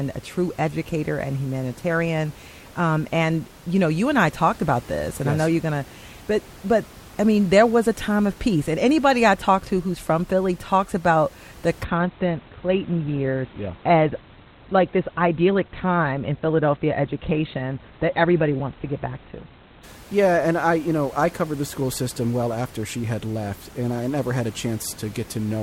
a true educator and humanitarian. Um, and you know, you and I talked about this, and yes. I know you're gonna, but but I mean, there was a time of peace. And anybody I talk to who's from Philly talks about the Constance Clayton years yeah. as like this idyllic time in Philadelphia education that everybody wants to get back to. Yeah, and I, you know, I covered the school system well after she had left, and I never had a chance to get to know